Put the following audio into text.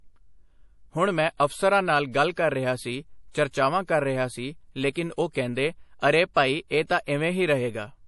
ਹੁਣ ਮੈਂ ਅਫ਼ਸਰਾਂ ਨਾਲ ਗੱਲ ਕਰ ਰਿਹਾ ਸੀ, ਚਰਚਾਵਾਂ ਕਰ ਰਿਹਾ ਸੀ ਲੇਕਿਨ ਉਹ ਕਹਿੰਦੇ ਅਰੇ ਭਾਈ ਇਹ ਤਾਂ ਇਵੇਂ ਹੀ ਰਹੇਗਾ।